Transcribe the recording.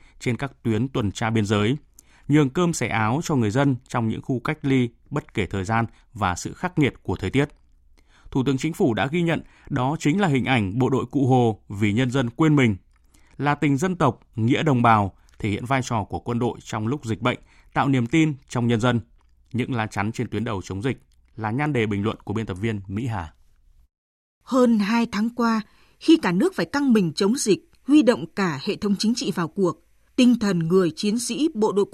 trên các tuyến tuần tra biên giới, nhường cơm sẻ áo cho người dân trong những khu cách ly bất kể thời gian và sự khắc nghiệt của thời tiết. Thủ tướng Chính phủ đã ghi nhận đó chính là hình ảnh bộ đội Cụ Hồ vì nhân dân quên mình. Là tình dân tộc, nghĩa đồng bào, thể hiện vai trò của quân đội trong lúc dịch bệnh, tạo niềm tin trong nhân dân. Những lá chắn trên tuyến đầu chống dịch là nhan đề bình luận của biên tập viên Mỹ Hà. Hơn 2 tháng qua, khi cả nước phải căng mình chống dịch, huy động cả hệ thống chính trị vào cuộc, tinh thần người chiến sĩ bộ đội